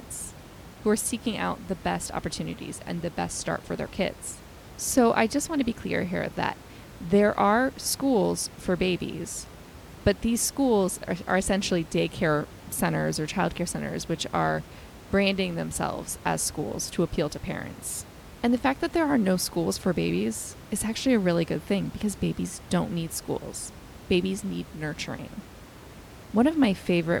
who are seeking out the best opportunities and the best start for their kids. So I just want to be clear here that there are schools for babies, but these schools are, are essentially daycare centers or childcare centers, which are branding themselves as schools to appeal to parents. And the fact that there are no schools for babies is actually a really good thing because babies don't need schools. Babies need nurturing. One of my favorite